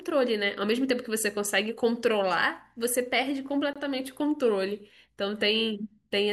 controle, né? Ao mesmo tempo que você consegue controlar, você perde completamente o controle. Então tem, tem